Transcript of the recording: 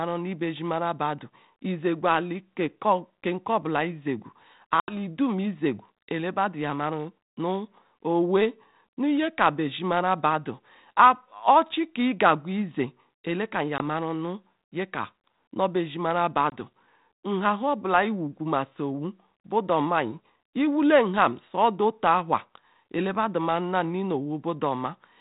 na bu ezi mera badu ezegwa eh kenukobula ezegu ali dumiezegu eh badu nyamara owey nyakabu eziemara badu ochi ke gwu ezie nyekiyam yameru yueam obu ezimara badu nhahobala iwuguma si nubule amai ewule nha otu awha elebadu marwna nu eowubu du oma